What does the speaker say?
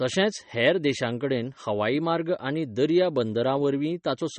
तशेंच हेर देशांकडेन हवाई मार्ग आनी दर्या बंदरांवरवींय ताचो